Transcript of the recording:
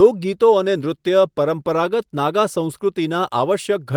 લોકગીતો અને નૃત્ય પરંપરાગત નાગા સંસ્કૃતિના આવશ્યક